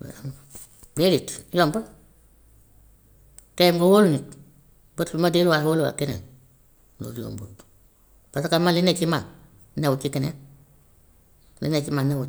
loolu am na. Déedéet yombut tey nga wóolu nit ba tax ma delluwaat wóoluwaat keneen loolu yombut, parce que man li ne ci man, newul ci keneen, lu ne ci man newul